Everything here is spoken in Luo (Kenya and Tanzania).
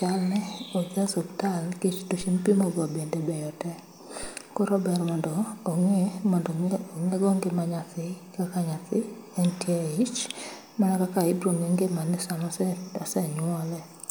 chalne kodhi e osuptal nikech tuoche mipimogo bende beyo te. Koro ber mondo ong'i mondo omi ong'ego ngima nyathi kaka nyathi entie e ich, mana kaka ibiro ng'e ngimane sama ose nyuole,